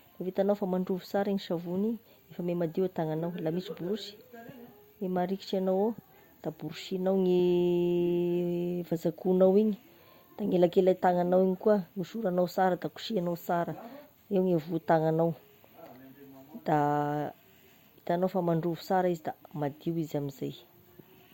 rehefa itanao fa mandrovo sara igny savony igny, efa miha madio e tagnagnao, la misy borosy lay maharikitra anao ao, da borisinao gne vaza-kohonao igny, da gne elakelatagnanao igny koa, osoranao sara da kosehanao sara eo gne vohotagnanao da itanao fa mandrovo sara izy da madio izy amin'izay.